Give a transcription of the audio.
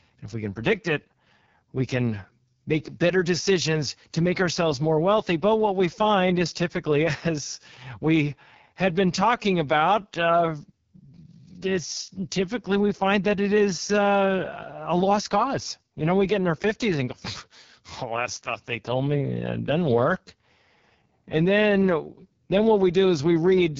And if we can predict it, we can make better decisions to make ourselves more wealthy. But what we find is typically, as we had been talking about, uh, is typically we find that it is uh, a lost cause. You know, we get in our 50s and go, all that stuff they told me it uh, doesn't work. And then, then what we do is we read